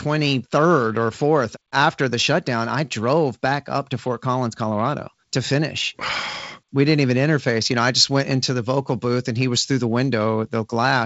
23rd or 4th after the shutdown. I drove back up to Fort Collins, Colorado to finish. we didn't even interface. You know, I just went into the vocal booth and he was through the window, the glass.